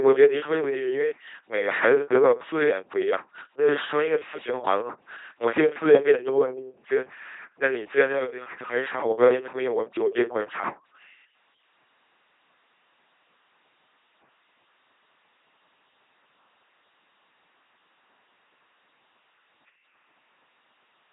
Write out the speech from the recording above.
我觉得您说这个问题是因为每个孩子他得到资源不一样，那就成一个死循环了。我这个资源变多，你就那你资源就就很少。我不知道您同意我就我这个观察吗？